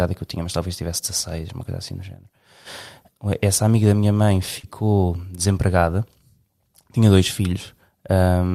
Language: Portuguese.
idade é que eu tinha, mas talvez tivesse 16, uma coisa assim do género essa amiga da minha mãe ficou desempregada, tinha dois filhos,